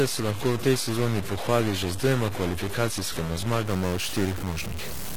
se lahko v tej sezoni pohvali že z dvema kvalifikacijskima zmagama od štirih možnih.